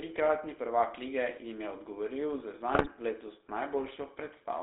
trikratni prvak lige jim je odgovoril z zanj letos najboljšo predstavo.